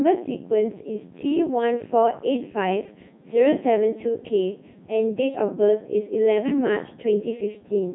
sequence is T one four eight five zero seven two K and date of birth is eleven March twenty fifteen